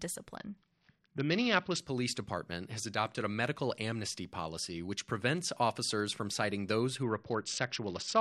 discipline. The Minneapolis Police Department has adopted a medical amnesty policy which prevents officers from citing those who report sexual